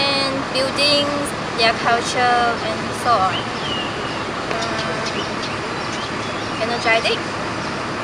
and buildings, their culture and so on. Energetic?